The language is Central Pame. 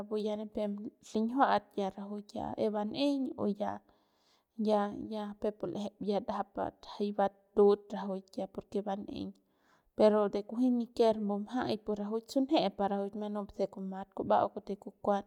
rapu ya nipem linjiuat rajuik ya es ban'eiñ o ya ya peuk pu l'eje ya ndajap jay batut porque ban'eiñ se kumat kuba'au kute kukuat y jay ni ker mbumjay por rajuik sunje pa rajuik manup se kumat kuba'au kute kukuat